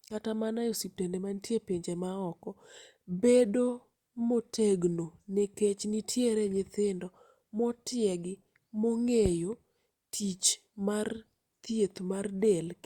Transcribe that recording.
kata mane e osiptende mane pinje ma oko, bedo motegno nikech nitiere nyithindo motiegi mong'eyo tich mar thieth mar del